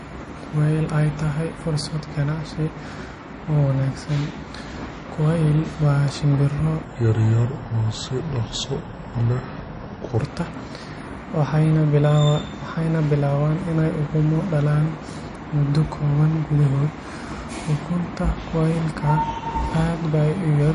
quail ay tahay fursad ganacsi oo wanaagsan. Quail waa shimbiro yaryar oo si dhaqso leh u korta, waxayna bilaabaan in ay ukumo dhalaan muddo kooban gudaheed. Ukunta quail-ka aad bay u yar